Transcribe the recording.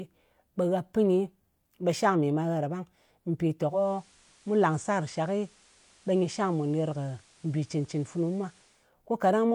ɓe gha pɨ nyi, ɓe shang mì ma gha ɗa ɓang. Mpìteko mu làngsar nshak, ɓe nyɨ shang mùn ner kɨ mbì cɨn-cɨn funu mwa. Ko kaɗang mu